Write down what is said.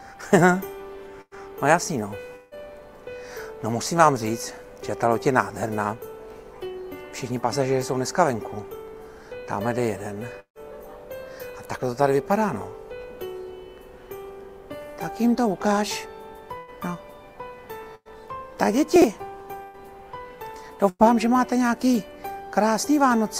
no jasný, no. No musím vám říct, že ta loď je nádherná. Všichni pasažéři jsou dneska venku. Tamhle jde jeden. A takhle to tady vypadá, no. Tak jim to ukáž. No. Tak děti, doufám, že máte nějaký krásný Vánoce.